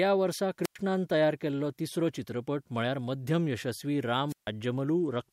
त्या वर्सा कृष्णान तयार केल्लो तिसरो चित्रपट म्हळ्यार मध्यम यशस्वी राम राज्यमलू